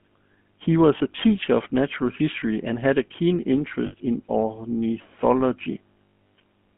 He was a teacher of natural history and had a keen interest in ornithology.